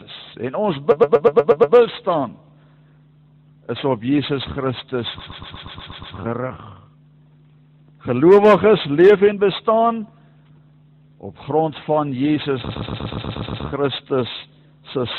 en ons bestaan is op Jesus Christus gerig. Gelowiges leef en bestaan op grond van Jesus Christus se